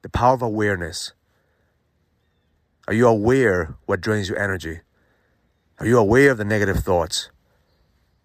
the power of awareness. Are you aware what drains your energy? Are you aware of the negative thoughts?